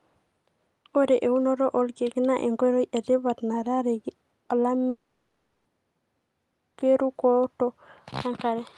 ore eunoto olkeek na enkoitoi etipat narareki olameyu werukoto enkare.